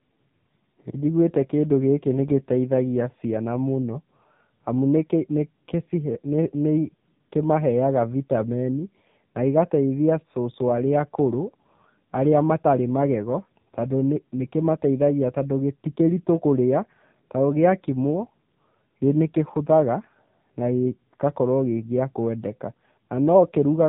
Nĩ njiguĩte kĩndũ gĩkĩ nĩ gĩteithagia ciana mũno amu nĩ nĩkĩmahega bitameni na gĩgateithia cucu arĩa akũrũ arĩa matarĩ magego tondũ nĩ kĩmateithagia tondũ ti kĩritũ kũrĩa to gwĩkimwo nĩ kĩhũthaga na gĩgakorwo gĩ gĩa kwendeka, na no kĩrugaga